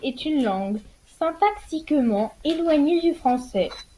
est une langue syntaxiquement éloignée du français.